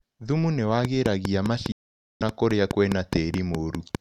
Thumu ni wagĩragia maciaro ona kũria kwĩna tĩri mũru.